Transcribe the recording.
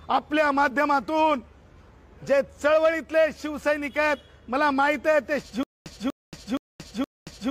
आपल्या माध्यमातून जे चळवळीतले शिवसैनिक आहेत मला माहित आहे ते शिव